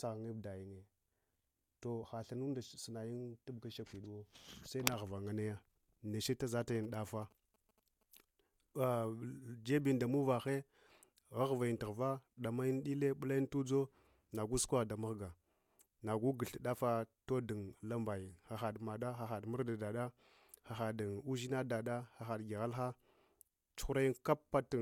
dzahanyib dayun toh hathunnunɗa sunayinwo tubgashakwidwo sena ghuvanganayo neche tazatayen ɗafe ɗebuyenda muvahe ghurayuntu ghuro ɗamayin dile bulayin tudzo nagu sule oh damahga nagu guhthu ndafa todu lamayinghe. Ahad madda ahad murɗaɗada ahad ushinadaɗa, ahad kyahalha dad tsuhunayin kab tughthu